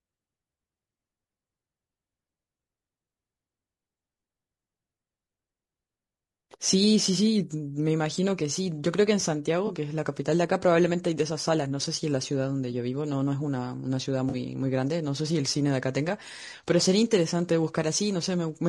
Sí, sí, sí, me imagino que sí. Yo creo que en Santiago, que es la capital de acá, probablemente hay de esas salas. No sé si en la ciudad donde yo vivo, no, no es una, una ciudad muy, muy grande, no sé si el cine de acá tenga, pero sería interesante buscar así, no sé, me, me